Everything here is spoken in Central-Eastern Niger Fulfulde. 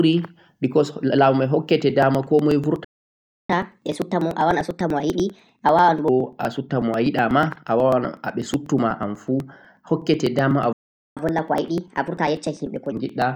ɓurii ngam lamumai hukkai komoi dama vurtugo shuɓɓal, ɓe sutte anfu a sutta moàyiɗe